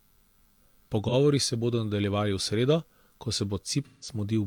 Pogovori se bodo nadaljevali v sredo, ko se bo Cipras mudil